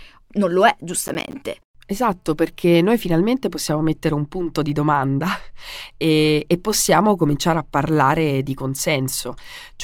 non lo è, giustamente. Esatto, perché noi finalmente possiamo mettere un punto di domanda e, e, possiamo cominciare a parlare di consenso.